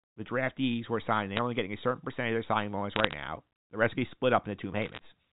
The draftees who are signing, they're only getting a certain percentage of their signing bonus right now. The rest gets split up into two payments.